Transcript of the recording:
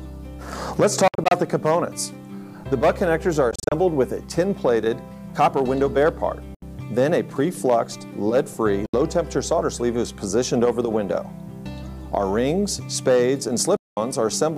Let's talk about the components. The butt connectors are assembled with a tin-plated copper window bare part. Then a pre-fluxed, lead-free, low-temperature solder sleeve is positioned over the window. Our rings, spades, and slip-ons are assembled